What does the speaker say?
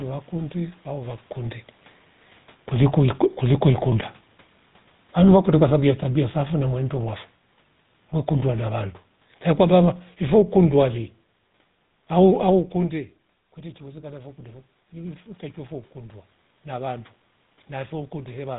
wakunde au vakundi kuliko ikwi kuliko ikunda anivu vakundi kundwi kwasabu ya tabia safo na mwendo wafo wekundwa na vandu yakwambava ivo ukundwa li au- aukunde kwete tchwiwozeka navo kunde vo ili vifu taitichwa fo kundwa na vandu nafuulu kunde hevandu